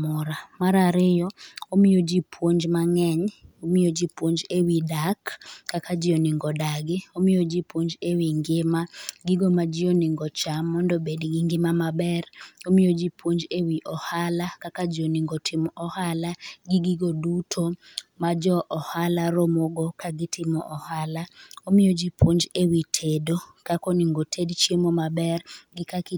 amora. Mar ariyo omiyo ji puonj ma ng'eny, omiyo ji puonj ewi dak kaka ji onego odagi, omiyo ji puonj ewi ngima gigo maji onego ocham mondo obed gi ngima maber, omiyo ji piuonj ewi ohala kaka ji onego ji otim ohala, gi gigo dutomajo ohala romo go ka gitimo ohala. Omiyo ji puonj ewi tedo kaka onego ted chiemo maber gi kaka